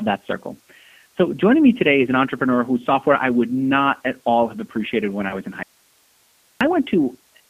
that circle. So, joining me today an entrepreneur whose software I would not at all have appreciated when was in high I went to